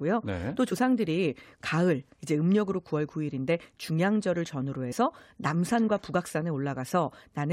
있고요. 네. 또 조상들이 가을 이제 음력으로 9월 9일인데 중양절을 전후로 해서 남산과 북악산에 올라가서 나는